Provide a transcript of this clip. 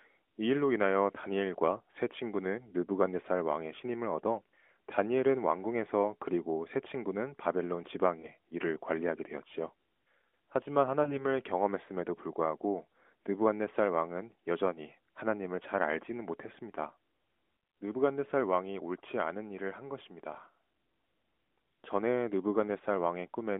이 일로 인하여 다니엘과 세 친구는 누부갓네살 왕의 신임을 얻어 다니엘은 왕궁에서 그리고 세 친구는 바벨론 지방에 일을 관리하게 되었지요. 하지만 하나님을 경험했음에도 불구하고 느부갓네살 왕은 여전히 하나님을 잘 알지는 못했습니다. 느부갓네살 왕이 옳지 않은 일을 한 것입니다. 전에 느부갓네살 왕의 꿈에는